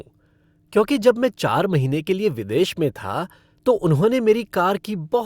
क्योंकि जब मैं चार महीने के लिए विदेश में था तो उन्होंने मेरी कार की